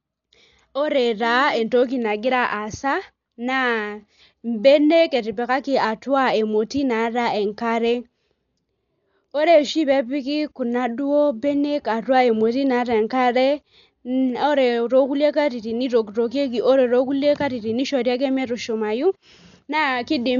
Ore taa entoki nagira aasa na mbenek etipikaki atua emoti naata enkare, ore oshi peepiki kunabenek atua enkare ore tokulie katitin nitokitokieki ore tonkulie katitin niahore ake metushumayu nakidimi